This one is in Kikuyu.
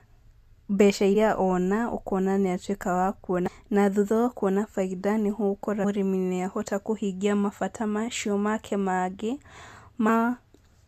mbeca iria ona, ũkona nĩatwĩka wa kuona na thutha wa kuona bainda nĩho ũkoraga mũrĩmi nĩahota kũhingia mabata macio make mangĩ ma,